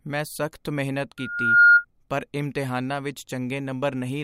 ਮੈਂ ਸਖ਼ਤ ਮਿਹਨਤ ਕੀਤੀ ਪਰ ਇਮਤਿਹਾਨਾਂ ਵਿੱਚ ਚੰਗੇ ਨੰਬਰ ਨਹੀਂ